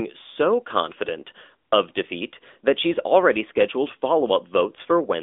so confident of defeat that she's already scheduled follow up votes for